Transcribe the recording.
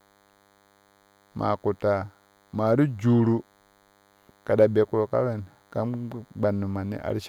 maa ƙuttaa maa ti juuru kɛ ta be kui ka wen kɛn gbannu manni